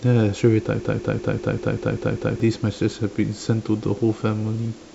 then I straight away this message has been sent to the whole family